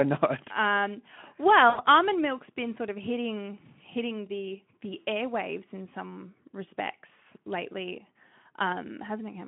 not. Um, well, almond milk's been sort of hitting hitting the the airwaves in some respects lately, um, hasn't it,